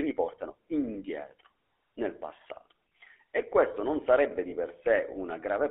riportano indietro nel passato. E questo non sarebbe di per sé una grave